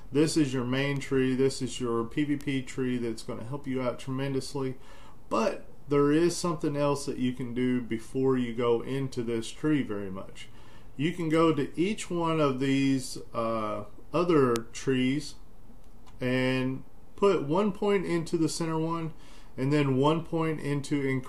This is your main tree. This is your PvP tree that's going to help you out tremendously. But there is something else that you can do before you go into this tree very much. You can go to each one of these uh, other trees and put one point into the center one and then one point into